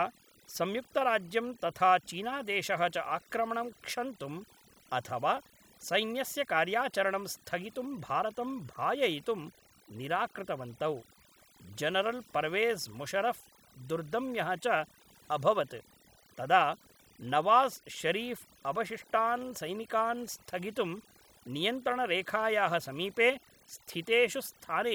संयुक्तराज्यं तथा चीनादेशः च आक्रमणं क्षन्तुम् अथवा सैन्यस्य कार्याचरणं स्थगितुं भारतं भाययितुं निराकृतवन्तौ, जनरल् पर्वेज़् मुशर्रफ् दुर्दम्यः च अभवत् तदा नवाज़् शरीफ् अवशिष्टान् सैनिकान् स्थगितुं नियंत्रणरेखायाः समीपे स्थितेषु स्थानेषु